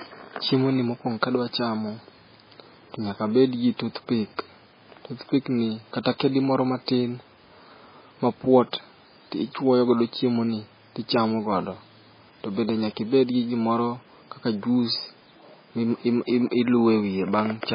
Chiemoni mokuongo kadwa chamo to nyaka abed gi toothpick, toothpick ni kata kedi moro matin mapulot to ichuoyogo chiemoni to ichamo. To bende nyaka ibed kod gimoro kaka juice ma iluowo ewiye bang'